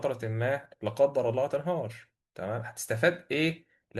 فتره ما لا قدر الله هتنهار تمام هتستفاد ايه